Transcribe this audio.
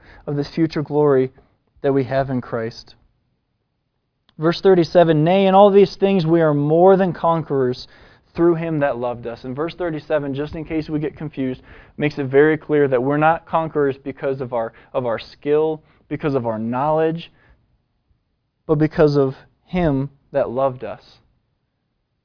of this future glory that we have in Christ. Verse 37 Nay, in all these things we are more than conquerors through him that loved us. And verse 37, just in case we get confused, makes it very clear that we're not conquerors because of our, of our skill, because of our knowledge, but because of him that loved us.